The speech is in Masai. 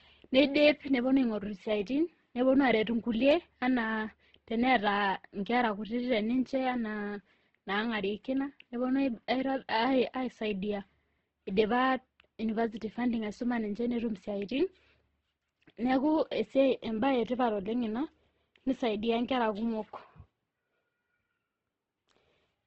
nidip neponu aing'oru siaitin, neponu aret inkulie enaa neeta nkera kutitik teninche anaa nang'arie kina, neponu aisaidia idipa University funding aisuma ninche netum isiaitin, neeku ebae etipat oleng ena, nisaidia nkera kumok.